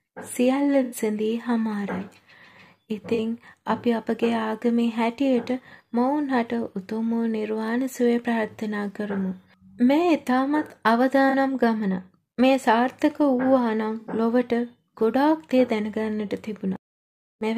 සියල්ල විසඳී හමාරයි. ඉතිං අපි අපගේ ආගමේ හැටියට මොවුන් හට උතුම් වූ නිර්වාණ සුවය ප්‍රාර්ථනා කරමු. මේ ඉතාමත් අවදානම් ගමන. මේ සාර්ථක වූවානම් ලොවට ගොඩාක් දේ දැනගන්නට තිබුණා.